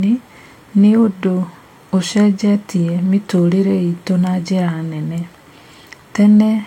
nĩ ũndũ ũcenjetie mĩtũrĩre itũ na njĩra nene. Tene